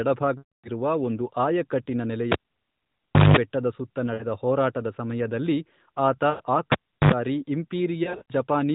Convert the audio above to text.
ಎಡಭಾಗದಲ್ಲಿರುವ ಒಂದು ಆಯಕಟ್ಟಿನ ನೆಲೆಯಾದ ಬೆಟ್ಟದ ಸುತ್ತ ನಡೆದ ಹೋರಾಟದ ಸಮಯದಲ್ಲಿ, ಆತ ಆಕ್ರಮಣಕಾರಿ ಇಂಪೀರಿಯಲ್ ಜಪಾನೀಸ್